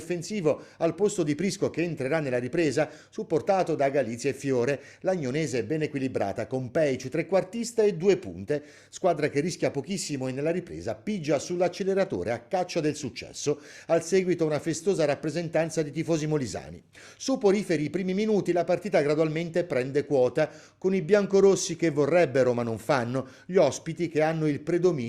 offensivo al posto di Prisco che entrerà nella ripresa, supportato da Galizia e Fiori superiore, l'Agnonese è ben equilibrata con Peic trequartista e due punte, squadra che rischia pochissimo e nella ripresa pigia sull'acceleratore a caccia del successo, al seguito una festosa rappresentanza di tifosi molisani. Soporiferi i primi minuti la partita gradualmente prende quota, con i biancorossi che vorrebbero ma non fanno, gli ospiti che hanno il predominio